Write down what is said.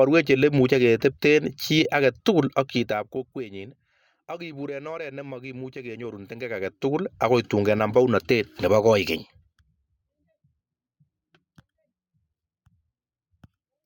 boruech ole kimuche ketepten chi agetugul ak chitab kokwenyiin ak kibuur en oret nemakimuche kenyoru tengek agetugul akoi kenam bounatet nebo koikeny.